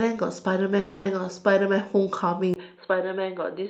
then got spiderman got spiderman Homecoming spiderman got this movie